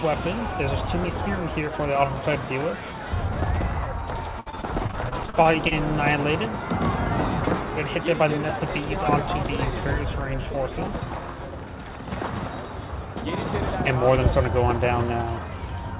weapons. There's just too many spearmen here for the auto player to deal with. Pahi getting annihilated. Get hit there by the nest of bees onto these various ranged forces. And more of them starting to go on down now.